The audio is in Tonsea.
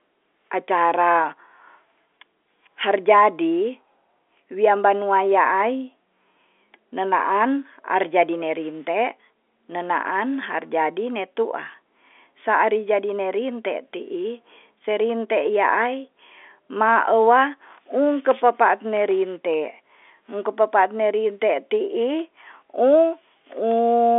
acara harjadi wian banua yaai nenaan harjadi ne rinte, nenaan harjadi ne tu'a. saa harjadi ne rinte ti'i, se rinte yaai ma ewa um kepapaat ne rinte. um ke paat ne rinte ti'i um